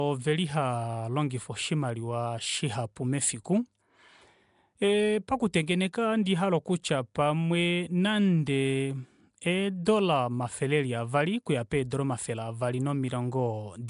oveli haalongifa oshimaliwa shihapu mefiku eepakutengeneka ohandi hale okutya pamwe nande eedora omafele eli avali okuya peedora omafele eli avali nomilongo